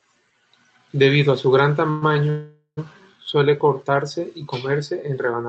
Debido a su gran tamaño, suele cortarse y comerse en